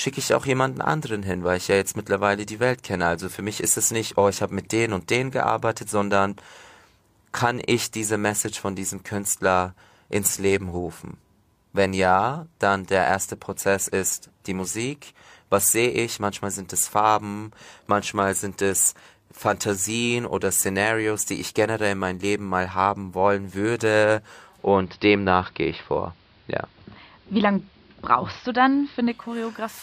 schicke ich auch jemanden anderen hin, weil ich ja jetzt mittlerweile die Welt kenne. Also für mich ist es nicht, oh, ich habe mit den und den gearbeitet, sondern kann ich diese Message von diesem Künstler ins Leben rufen? Wenn ja, dann der erste Prozess ist die Musik, was sehe ich, manchmal sind es Farben, manchmal sind es Fantasien oder Szenarios, die ich generell in meinem Leben mal haben wollen würde und demnach gehe ich vor. Ja. Wie lange brauchst du dann für eine Choreografie?